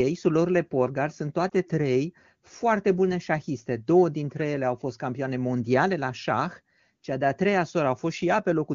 ei, surorile Porgar, sunt toate trei foarte bune șahiste. Două dintre ele au fost campioane mondiale la șah, cea de-a treia soră a fost și ea pe locul